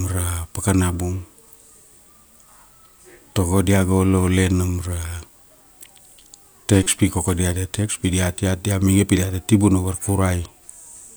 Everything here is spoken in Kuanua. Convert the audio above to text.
ra pakana bung. Tago diaga olole nam ra, tax pi koko diata tax pi diat iat dia mainge pi diata tibuna varkurai.